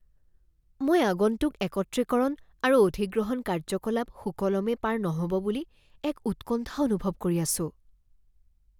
মই আগন্তুক একত্ৰীকৰণ আৰু অধিগ্ৰহণ কাৰ্যকলাপ সুকলমে পাৰ নহ'ব বুলি এক উৎকণ্ঠা অনুভৱ কৰি আছোঁ।